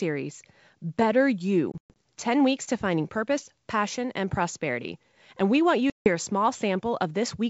series, Better You 10 Weeks to Finding Purpose, Passion, and Prosperity. And we want you hear a small sample of this week